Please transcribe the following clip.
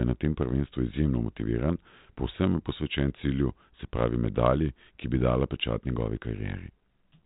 je na tem prvenstvu izjemno motiviran, povsem je posvečen cilju, se pravi medalji, ki bi dala pečat njegovi karieri.